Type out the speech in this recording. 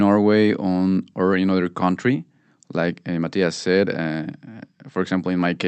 Norway on or in other country. Like uh, Matthias said, uh, uh, for example, in my case,